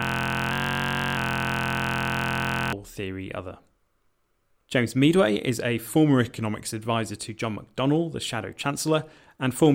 pol theory other. James Meadway is a former economics advisor to John McDonnell, the Shadow Chancellor, and former